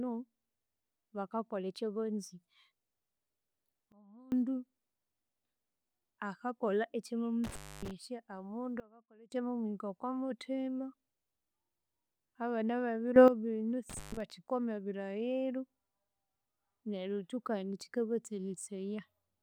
bakakolha ekyabanzire. Omundu akakolha ekyamamutsemesya, amundu akakolha ekyamamuhika okwamuthima, abana bebiro bino sibakyikwama ebilhaghiro, neru tu kandi ibo kyikabatsemesaya.